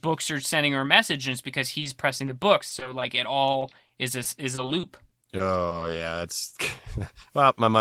books are sending her a message, and it's because he's pressing the books. So, like, it all is a, is a loop. Oh, yeah. It's, well, my mind's